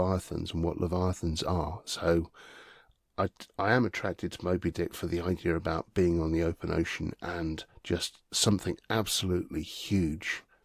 leviathans and what leviathans are. So I I am attracted to Moby Dick for the idea about being on the open ocean and just something absolutely huge